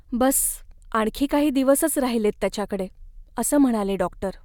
बस्स आणखी काही दिवसच राहिलेत त्याच्याकडे, असं म्हणाले डॉक्टर.